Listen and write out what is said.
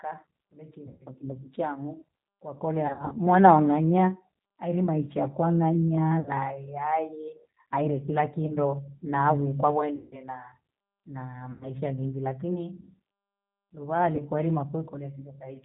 lecheleshwa kindokichaa kwa kole mwana ang'anya, ailimaishwa kwang'anya layilaile aile kila kindo na vikwavo aendelee na na maisha lingi lakini nduvaa likweli mafuukole kinduka